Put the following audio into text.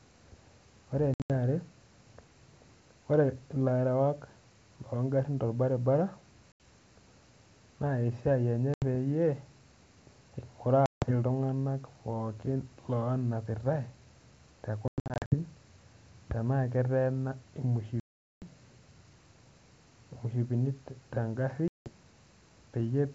ore eniare ore ilarewak longarrin torbaribara naa esiai enye peyie ing'uraa iltung'anak pookin lonapitae tekuna arrin tenaa keteena imoshipini, imoshipini tengarri peyie